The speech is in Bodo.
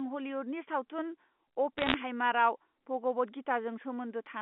हलिउदनि सावथुन "अ'पेनहाइमार"आव भगवद गीताजों सोमोन्दो